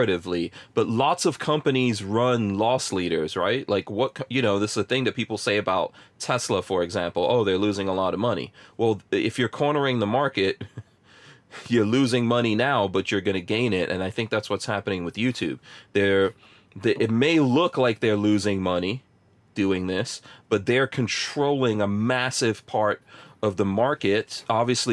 comparatively but lots of companies run loss leaders right like what you know this is a thing that people say about tesla for example oh they're losing a lot of money well if you're cornering the market you're losing money now but you're going to gain it and i think that's what's happening with youtube they're they, it may look like they're losing money doing this but they're controlling a massive part of the market. Obviously,